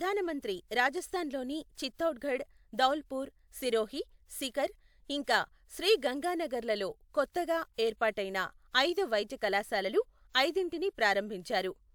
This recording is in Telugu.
ప్రధాన మంత్రి రాజస్థాన్ లోని చిత్తౌడ్ గఢ్, ధౌల్ పుర్, సిరోహీ, సీకర్, ఇంకా శ్రీ గంగానగర్ లలో క్రొత్తగా ఏర్పాటైన అయిదు వైద్య కళాశాలలు, అయిదింటిని ప్రారంభించారు.